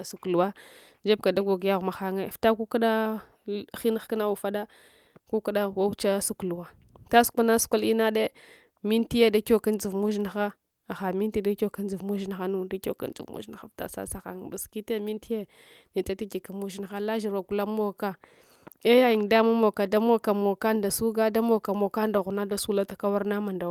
suk luwa jebka da gagatataka yashe mahannya vita kukuda hin hasha hin hkina hin uffe da kukuda wawache suk luwa vita sulthlata sukol inade mintiye da kyogka andziva mun zhinha ha mintiye da kyogka andsiva ushin hamu vita sasa han biskita minti ye neche tagika mushinha lasba gulun moka e yayindama da mogka moka nda ghuna da sula taka wurna mandawa